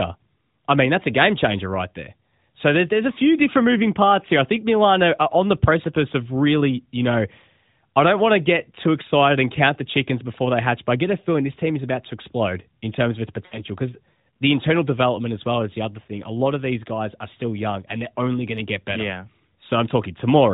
I mean, that's a game changer right there. So there's there's a few different moving parts here. I think Milan are, on the precipice of really, you know, I don't want to get too excited and count the chickens before they hatch, but I get a feeling this team is about to explode in terms of its potential because the internal development as well is the other thing. A lot of these guys are still young and they're only going to get better. Yeah. So I'm talking Tamori,